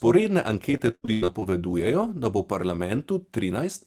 Vzporedne ankete tudi napovedujejo, da bo v parlamentu trinajst